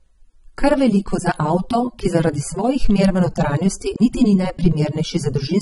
Kar veliko za avto, ki zaradi svojih mer v notranjosti niti ni najprimernejši za